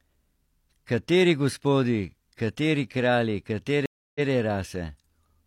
Kateri gospodi, kateri kralji, katere rase?